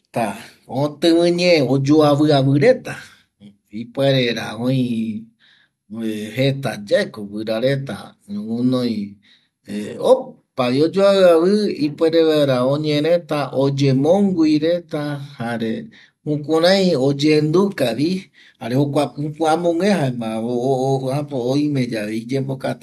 otɨvɨñe oyoavɨavɨ reta ipuerera oi jeta yaeko guɨra reta ñoguɨnoi opavi oyoavɨavɨ reta ipuere vaera oyemomgui reta jare jukurai oyendukavi jare jokua amoguë oime yave iyembokate